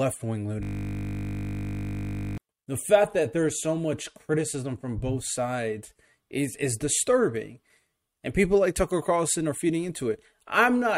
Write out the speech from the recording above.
left wing the fact that there's so much criticism from both sides is is disturbing, and people like Tucker Carlson are feeding into it. I'm not